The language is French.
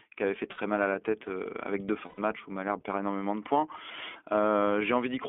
qui avait fait très mal à la tête avec deux fins match où Malherbe perd énormément de points. J'ai envie d'y